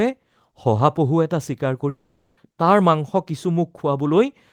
শহাপহু এটা চিকাৰ কৰি তাৰ মাংস কিছু মোক খোৱাবলৈ